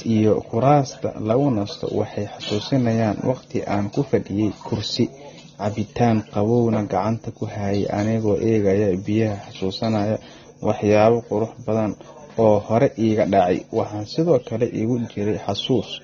iyo kurasta lgunasto waxay hasusinayan wagti an kufaday kursi cabitaan qawow nah gacanta kuhaye anigo egayo biyaha hasusanayo oo horey dacay waxa sidhokale hasus